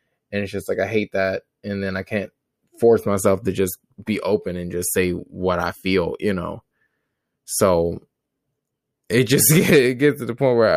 And it's just like I hate that. And then I can't force myself to just be open and just say what I feel, you know. So it just it gets to the point where